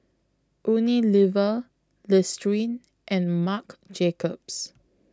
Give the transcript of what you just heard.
Unilever Listerine and Marc Jacobs